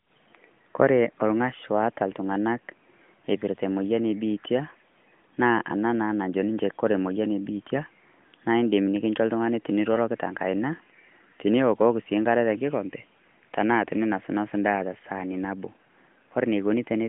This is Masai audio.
Kore olng'ash oata ltung'anak eipirrta moyian ebitia naa ana naa najo ninchee kore moyian ebitia naidim nikinchoo ltung'ani tiniroroki te nkaina, tiniokok sii nkaare te nkikombe, tana tininosnos ndaa te saani naboo. Kore niekoni